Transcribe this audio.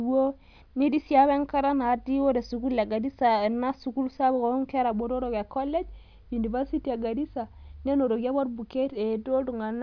netii sii apa enkata natiiore sukuul e garisa, ena sukuul sapuk oonkera e college[cs university e garissa. nenotoki apa orbuket eetuo iltunganak